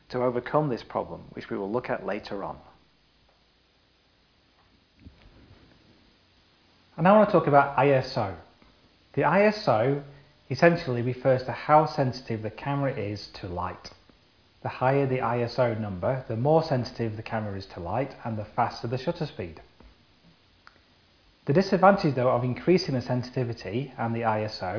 to overcome this problem, which we will look at later on. And I want to talk about ISO. The ISO essentially refers to how sensitive the camera is to light. The higher the ISO number, the more sensitive the camera is to light and the faster the shutter speed. The disadvantage though of increasing the sensitivity and the ISO